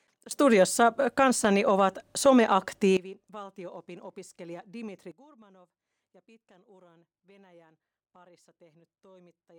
Studiossa kanssani ovat someaktiivi valtioopin opiskelija Dimitri Gurmanov ja pitkän uran Venäjän parissa tehnyt toimittaja